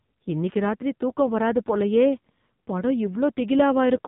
இன்னிக்கு ராத்திரி தூக்கம் வராது போலயே. படம் இவ்ளோ திகிலாவா